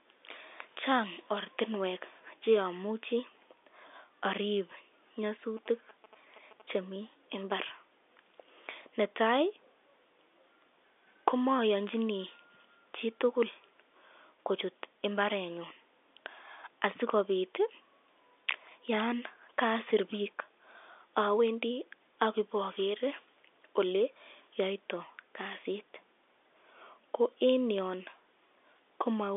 Chang ortinwek cheimuchi arib nyasutik chemi mbar, netai komayanchini chitukul kochuto imbarenyun , asikobit yan kasit bik awendi akoboger oleyoiyto kasit, ko eng yon